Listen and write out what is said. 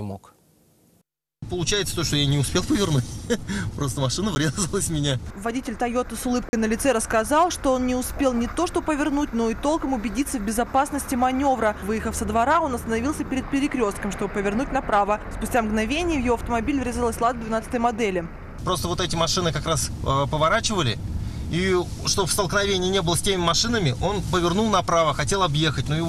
мог. Получается то, что я не успел повернуть. Просто машина врезалась в меня. Водитель Toyota с улыбкой на лице рассказал, что он не успел не то что повернуть, но и толком убедиться в безопасности маневра. Выехав со двора, он остановился перед перекрестком, чтобы повернуть направо. Спустя мгновение в его автомобиль врезалась лада 12 модели. Просто вот эти машины как раз э, поворачивали, и чтобы столкновения не было с теми машинами, он повернул направо, хотел объехать, но его